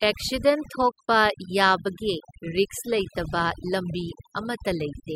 Accident ꯊꯣꯛꯄ ꯌꯥꯕꯒꯤ ꯔꯤꯛꯁ ꯂꯩꯇꯕ ꯂꯝꯕꯤ ꯑꯃꯇ ꯂꯩꯇꯦ꯫